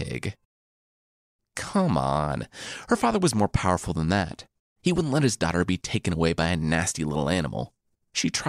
pig. Come on, her father was more powerful than that. He wouldn't let his daughter be taken away by a nasty little animal. She tried